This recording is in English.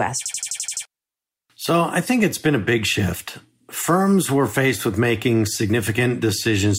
US So I think it's been a big shift firms were faced with making significant decisions